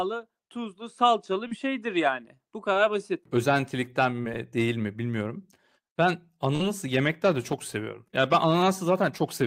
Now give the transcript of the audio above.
tuzlu, salçalı bir şeydir yani. Bu kadar basit. Özentilikten mi değil mi bilmiyorum. Ben ananası yemeklerde çok seviyorum. Yani ben ananası zaten çok